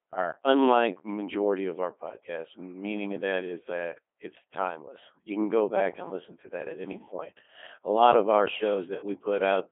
are unlike majority of our podcasts. And meaning of that is that it's timeless. You can go back and listen to that at any point. A lot of our shows that we put out